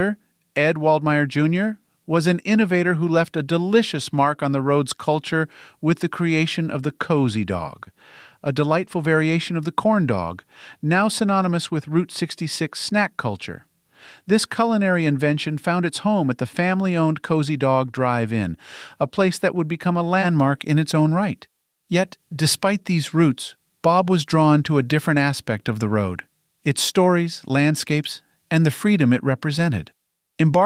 Ed Waldmire Jr., was an innovator who left a delicious mark on the road's culture with the creation of the cozy dog, a delightful variation of the corn dog, now synonymous with Route 66 snack culture. This culinary invention found its home at the family owned Cozy Dog Drive In, a place that would become a landmark in its own right. Yet, despite these roots, Bob was drawn to a different aspect of the road its stories, landscapes, and the freedom it represented. Embarking